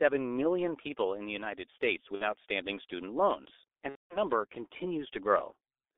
million people in the United States with outstanding student loans, and number continues to grow.